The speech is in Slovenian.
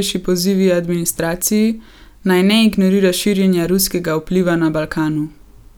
pozivi administraciji, naj ne ignorira širjenja ruskega vpliva na Balkanu.